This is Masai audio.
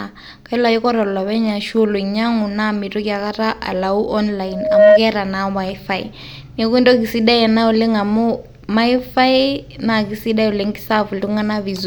kayiol ake ajo ore olopeny ashu oloinyangu meitoki aikata alau online amu keeta naa wifi . niaku entoki sidai ena amu mifi naa kisidai oleng ki serve iltunganak